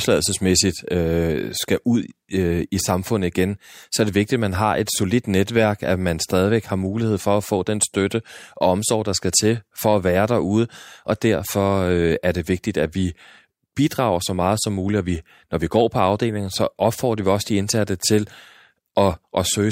løsladelsesmæssigt øh, skal ud øh, i samfundet igen, så er det vigtigt, at man har et solidt netværk, at man stadigvæk har mulighed for at få den støtte og omsorg, der skal til for at være derude. Og derfor øh, er det vigtigt, at vi bidrager så meget som muligt, og vi, når vi går på afdelingen, så opfordrer vi også de indsatte til at, at søge